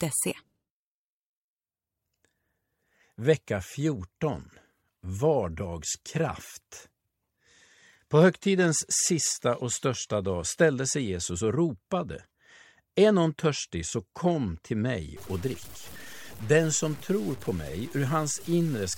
Vecka 14 Vardagskraft På högtidens sista och största dag ställde sig Jesus och ropade. Är någon törstig så kom till mig och drick. Den som tror på mig, ur hans inre ska